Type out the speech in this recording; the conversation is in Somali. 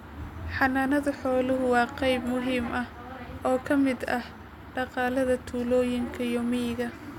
Xanaanada xoolaha waa qayb muhiim ah oo ka mid ah dhaqaalaha tuulooyinka iyo miyiga.